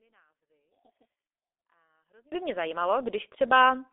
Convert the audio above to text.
názvy. A hrozně by mě zajímalo, když třeba